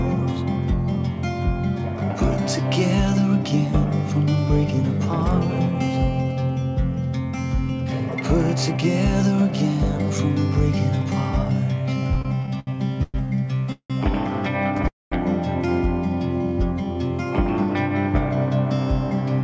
put together again from breaking apart, put together again from breaking apart.